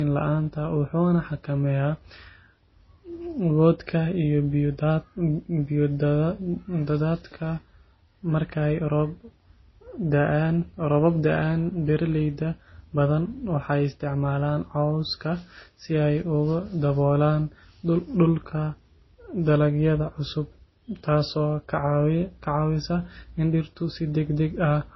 la’aanta wuxuuna xakameeyaa boodhka iyo biyo daadadka markay roobab da’aan beeraley badan waxay isticmaalaan cawska si ay ugu daboolaan dhulka dalagyada cusub taasoo ka caawisa in dhirtu si degdeg ah